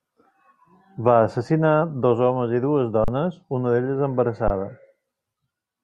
Va assassinar dos homes i dues dones, una d'elles embarassada.